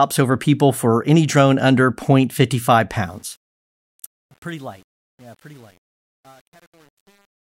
ops over people for any drone under 0.55 pounds. Pretty light. Yeah, pretty light. Uh, category two